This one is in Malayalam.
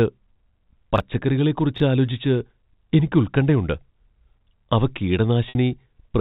പച്ചക്കറികളെക്കുറിച്ച് ആലോചിച്ച് എനിക്ക് ഉൽക്കണ്ഠയുണ്ട്, അവ കീടനാശിനി